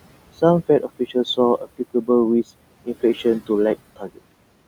some fed officials saw applicable risk inflation to lag target